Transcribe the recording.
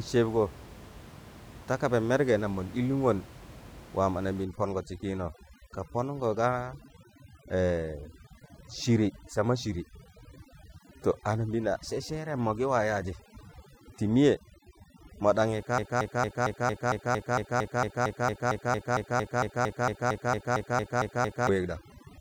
sabgo ta kaba mergen nam mọn ịlụngọn waam anabịịna pọngọ tị kịịnọ ka pọnụngọ ga sịrị sama sịrị to anambịịnna sẹ sẹẹrem mọ gị ma yaajị tị mịyẹ mọ ɗanye kaa wẹẹgɗa.